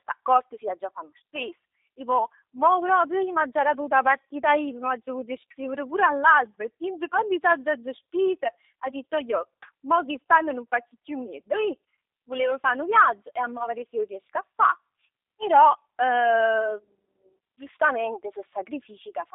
sta accort si aggia fa 'na spes. Ij poj mo proprio oì m'aggio araprut 'a partita iva, m'aggio avut iscrivere pur all'albo e pienz quanti sord aggia spis. Aggio ditt oilloc, mo chist'ann nun faccio chiù nient oì. M'vulev fa nu viagg e amma verè si 'o riesc a fa, però giustamente so sacrifici che